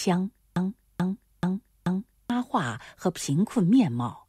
香，沙化和贫困面貌，